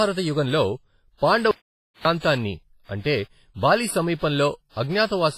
యుగంలో, పాండవులు ప్రాంతాన్ని అంటే బాలి సమీపంలో, అజ్ఞాతవాసంలో